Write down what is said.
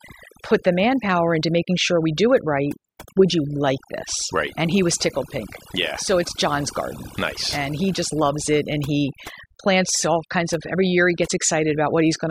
put the manpower into making sure we do it right, would you like this? Right. And he was tickled pink. Yeah. So it's John's garden. Nice. And he just loves it. And he plants all kinds of every year he gets excited about what he's going